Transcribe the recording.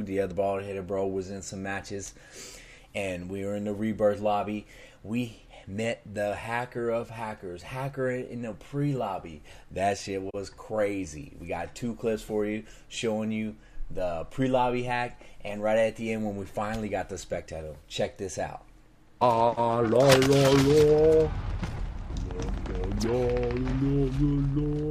the other ballheaded bro, was in some matches, and we were in the Rebirth lobby. We met the hacker of hackers, hacker in the pre lobby. That shit was crazy. We got two clips for you showing you the pre lobby hack, and right at the end when we finally got the spectator. Check this out. Ah la la la. What